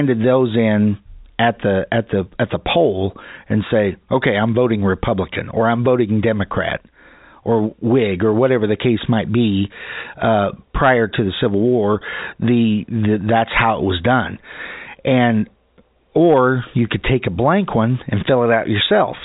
those in at the at the at the poll and say, okay, I'm voting Republican or I'm voting Democrat or Whig or whatever the case might be. Uh, prior to the Civil War, the, the that's how it was done. And or you could take a blank one and fill it out yourself.